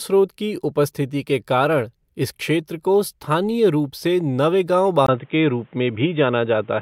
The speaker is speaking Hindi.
स्रोत की उपस्थिति के कारण इस क्षेत्र को स्थानीय रूप से नवेगांव बांध के रूप में भी जाना जाता